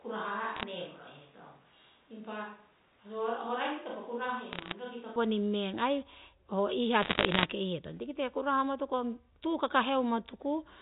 hetong. Impa ho raisi toponing meng kurah he roki ho iihaa toponing inakei hetong, tikite kurahmo. ong tuu kakaheumo tuku